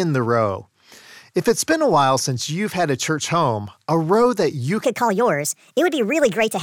in the row. If it's been a while since you've had a church home, a row that you could call yours, it would be really great to